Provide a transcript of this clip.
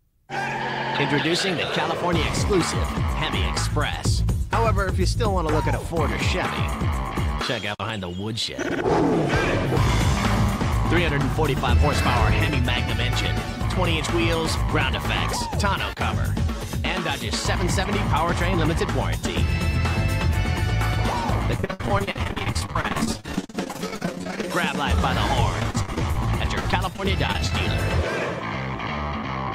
Introducing the California exclusive Hemi Express. However, if you still want to look at a Ford or Chevy, check out behind the woodshed. 345 horsepower Hemi Magnum engine, 20-inch wheels, ground effects, tonneau cover, and Dodge's 770 powertrain limited warranty. The California Hemi Express. Grab life by the horns at your California Dodge dealer.